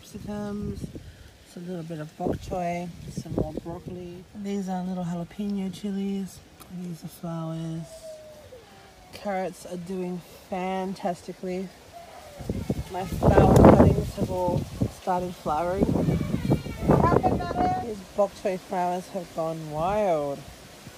capsicums. It's a little bit of bok choy. Some more broccoli. These are little jalapeno chilies. These are flowers. Carrots are doing fantastically my flower cuttings have all started flowering. These bok choy flowers have gone wild.